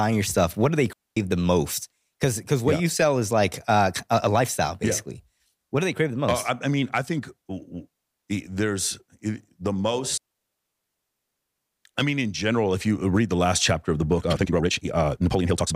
your stuff what do they crave the most because because what yeah. you sell is like uh, a lifestyle basically yeah. What do they crave the uh, most? Uh, I, I mean, I think w- there's the most I mean, in general, if you read the last chapter of the book, uh, Think and Grow Rich, uh, Napoleon Hill talks